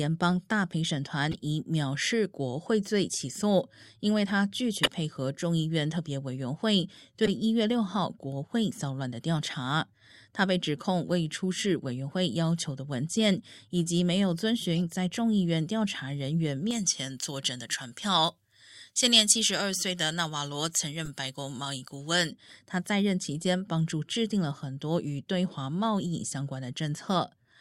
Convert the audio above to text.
联邦大陪审团以藐视国会罪起诉，因为他拒绝配合众议院特别委员会对一月六号国会骚乱的调查。他被指控未出示委员会要求的文件，以及没有遵循在众议院调查人员面前作证的传票。现年七十二岁的纳瓦罗曾任白宫贸易顾问，他在任期间帮助制定了很多与对华贸易相关的政策。